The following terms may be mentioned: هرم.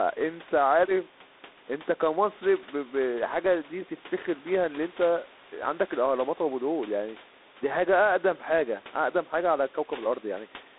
فأنت عارف أنت كمصري ب- بحاجة دي تفتخر بيها اللي أنت عندك الأهرامات وأبو الهول يعني دي حاجة أقدم حاجة أقدم حاجة على كوكب الأرض يعني